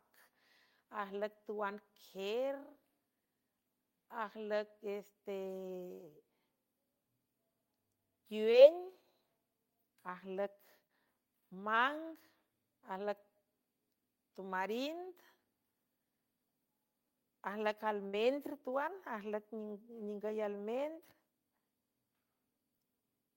ajlüc twan qer ajlüc este tuén ajlüc mang ajlüc tumarind ajlüc almendr tuan ajlüc ningüy almendra.